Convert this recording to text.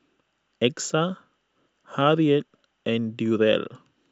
Exa Harriette and Durrell